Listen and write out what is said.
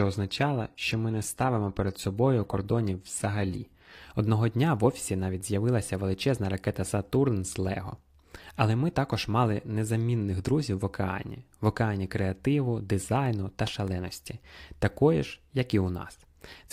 означало, що ми не ставимо перед собою кордонів взагалі. Одного дня в офісі навіть з'явилася величезна ракета Сатурн з Лего. Але ми також мали незамінних друзів в океані, в океані креативу, дизайну та шаленості, такої ж, як і у нас. Це